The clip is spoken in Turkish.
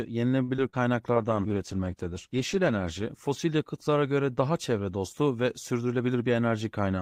yenilebilir kaynaklardan üretilmektedir. Yeşil enerji, fosil yakıtlara göre daha çevre dostu ve sürdürülebilir bir enerji kaynağıdır.